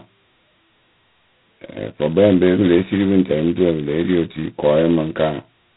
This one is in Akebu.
fɔkpɛɛyǝ ŋpe pɨ lée siri pɨ ŋ tɛlɩ mɨ otui kɔɔyǝ mɨŋkaawǝ